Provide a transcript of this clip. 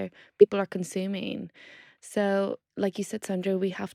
people are consuming so like you said sandro we have